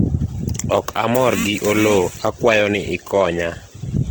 ok amor gi Oloo akwayo ni ikonya